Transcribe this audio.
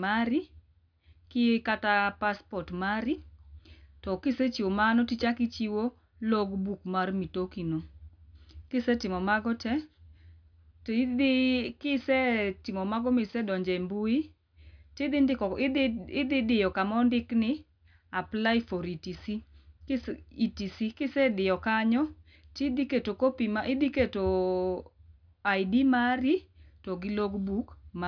mari kata passport mari to kisechiwo mano to ichak ichiwo logbook mar mitoki no.Kisetimo mag tee, kisetimo magoma isedonje mbui tidhi ndiko, idhi diyo kaka ondik ni apply for ETC, kisediyo kanyo to idho keto copy mar, idhi keto ID mari togi logbook